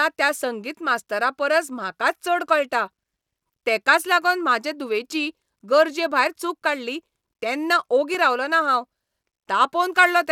त्या संगीत मास्तरा परस म्हाकाच चड कळटा, तेकाच लागोन म्हाजे धुवेची गरजेभायर चूक काडली तेन्ना ओगी रावलों ना हांव, तापोवन काडलो